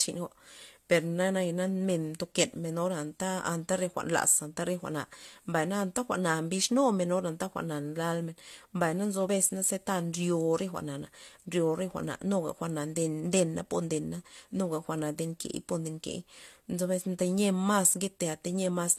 xino per na nayana men ndoken men or anta- anta re jwa'n laza anta re jwa'na mbay anta jwa'na bex numen or anta jwa'na ngalmen mbay na nzo bes na anta nryo re jwa'na nryo re jwa'na jwa'na nden- nden po ndena jwa'na ndey key ndenkey nzo abes mas nketea mas nketea